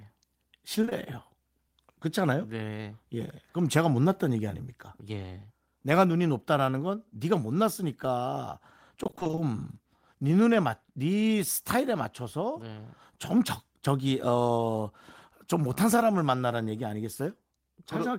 실례예요 그렇잖아요. 네. 예. 그럼 제가 못났다는 얘기 아닙니까? 예. 내가 눈이 높다라는 건 네가 못났으니까 조금 네 눈에 맞, 네 스타일에 맞춰서 네. 좀 적, 저기 어 좀 못한 사람을 만나라는 얘기 아니겠어요? 잘